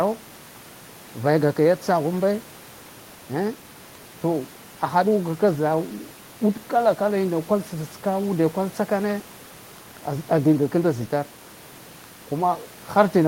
vaigaka yi tsaghwenbe hen to ahaɗugaka za ud kaka kala ena kwal tsatska ude kwal tsakane "az-agiɗgakanda zitar kuma khartenak